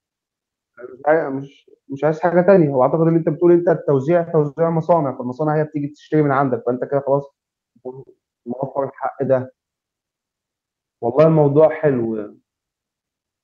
مش عاي- مش مش عايز حاجه تانية هو اعتقد اللي انت بتقول انت التوزيع توزيع مصانع فالمصانع هي بتيجي تشتري من عندك فانت كده خلاص موفر الحق ده والله الموضوع حلو